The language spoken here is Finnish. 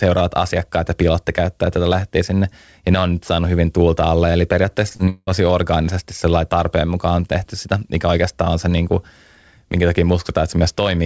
seuraavat asiakkaat ja pilottikäyttäjät, joita lähdettiin sinne, ja ne on nyt saanut hyvin tuulta alle. Eli periaatteessa niin kuin tosi orgaanisesti sellainen tarpeen mukaan on tehty sitä, mikä oikeastaan on se niin kuin minkä takia me uskotaan, että se myös toimii.